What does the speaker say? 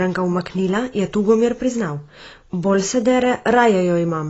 umaknila, je Tugomir priznal: "Bolj se dere, raje jo imam".